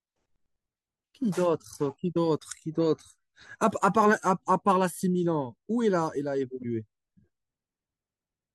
Qui d'autre? Qui d'autre? Qui d'autre? À, à part la- à, à part l'AC Milan, où il a il a évolué?